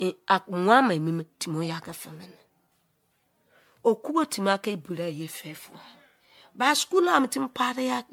wan ma emi timi oyah kefe mene, okubo timi ake bra yefe fu ai, ba schoola mu timi pai de yan kpo